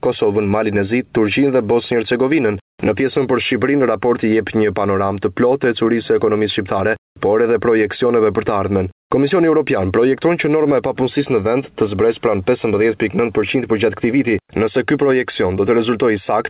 Kosovën, Malin e Turqinë dhe Bosnjë-Hercegovinën. Në pjesën për Shqipërinë, raporti jep një panoramë të plotë e ecurisë së ekonomisë shqiptare, por edhe projekcioneve për të ardhmen. Komisioni Europian projekton që norma e papunësis në vend të zbres pran 15.9% për gjatë këti viti. Nëse ky projekcion do të rezultoj i sakt,